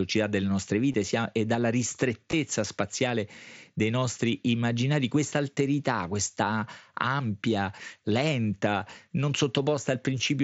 velocità delle nostre vite siamo, e dalla ristrettezza spaziale dei nostri immaginari, questa alterità, questa ampia, lenta, non sottoposta al principio